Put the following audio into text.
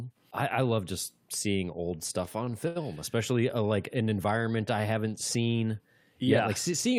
I, I love just seeing old stuff on film, especially a, uh, like an environment I haven't seen yeah, like see, seeing